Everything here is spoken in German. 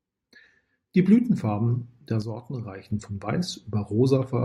Die Blütenfarben der Sorten reichen von weiß über rosafarben